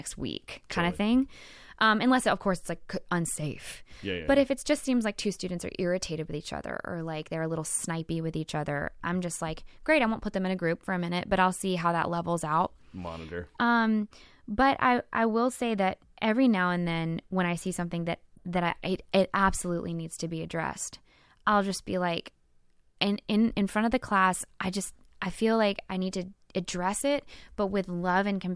next week, kind totally. of thing. Um, unless, of course, it's like unsafe. Yeah, yeah but yeah. if it just seems like two students are irritated with each other or like they're a little snipey with each other, I'm just like, great, I won't put them in a group for a minute, but I'll see how that levels out monitor. Um, but I I will say that every now and then when I see something that that I it, it absolutely needs to be addressed, I'll just be like, in in in front of the class, I just I feel like I need to address it, but with love and